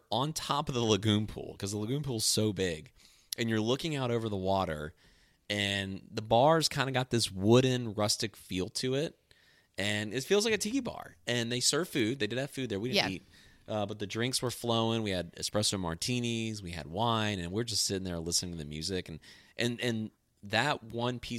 on top of the lagoon pool because the lagoon pool's so big. And you're looking out over the water. And the bar's kind of got this wooden, rustic feel to it. And it feels like a tiki bar. And they serve food. They did have food there. We didn't yeah. eat uh, but the drinks were flowing. We had espresso martinis, we had wine, and we're just sitting there listening to the music. And and and that one piece